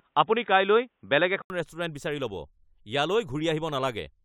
আপুনি কাইলৈ বেলেগ এখন ৰেষ্টুৰেণ্ট বিচাৰি ল’ব। ইয়ালৈ ঘূৰি অহিব নালাগে (ৰেষ্টুৰেণ্ট মেনেজাৰ)